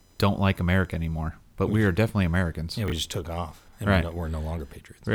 don't like America anymore, but we are definitely Americans. Yeah, we just took off. And Right. we're, no, we're no longer patriots.